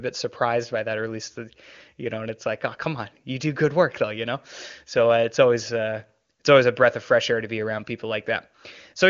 bit surprised by that, or at least, the, uh, you know, and it's like, oh, come on, you do good work though, you know? So uh, it's always. Uh, it's always a breath of fresh air to be around people like that. So,